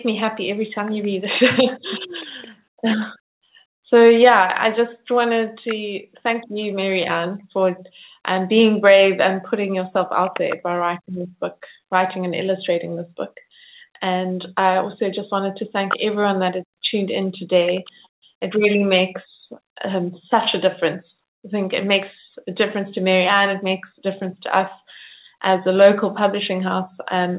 me happy every time you read it so yeah i just wanted to thank you Mary-An for um, being brave and putting yourself out there by writing this book writing and illustrating this book and i also just wanted to thank everyone that is tuned in today it really makes um, such a difference i think it makes a difference to Mary-An it makes a difference to us as a local publishing house, um,